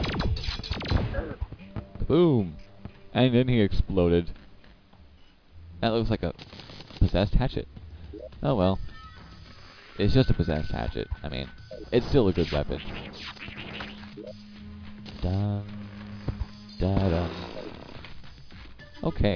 Uh-oh. Boom! And then he exploded. That looks like a possessed hatchet. Oh well. It's just a possessed hatchet. I mean, it's still a good weapon. Dun, da Okay.